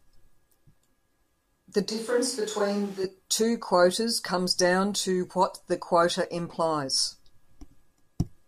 The difference between the two quotas comes down to what the quota implies.